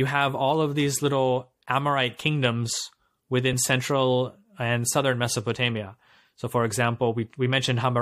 have all of these little Amorite kingdoms within central and southern Mesopotamia. So, for example, we, we mentioned